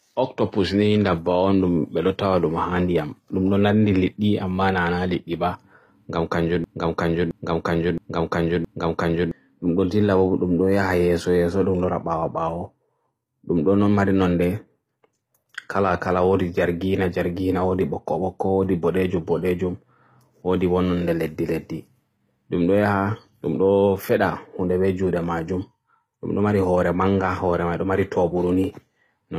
E leydi Burtaniya e wodi cuisine ɗun ɓe defirta e chondi alkamaari e riɗiri e gene, maɓɓe, ngam kusel ngel